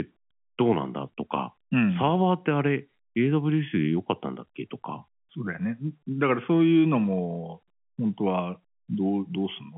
てどうなんだとか、うん、サーバーってあれ AWS でよかったんだっけとか。そうだよね。だからそういうのも、本当はどう、どうすんの